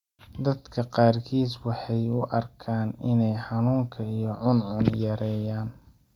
Dadka qaarkiis waxay u arkaan inay xanuunka iyo cuncun yareeyaan.